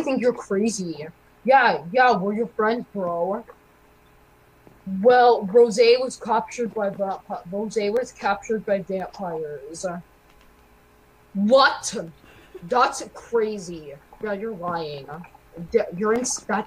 think you're crazy? Yeah, yeah, we're your friends, bro. Well, Rose was captured by vampires. Rose was captured by vampires. What? That's crazy. Yeah, you're lying. You're in. That's